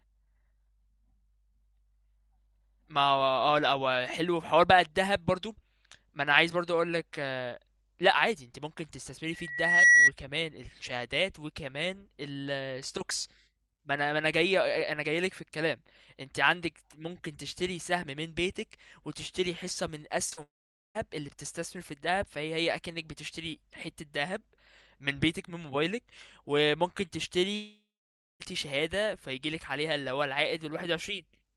ما هو اه لا هو حلو في حوار بقى الذهب برضو ما انا عايز برضو اقول لك آه، لا عادي انت ممكن تستثمري في الذهب وكمان الشهادات وكمان الستوكس ما انا ما انا جاي انا جاي لك في الكلام انت عندك ممكن تشتري سهم من بيتك وتشتري حصة من اسهم اللي بتستثمر في الذهب فهي هي اكنك بتشتري حتة ذهب من بيتك من موبايلك وممكن تشتري عملتي شهادة فيجيلك عليها اللي هو العائد الواحد وعشرين،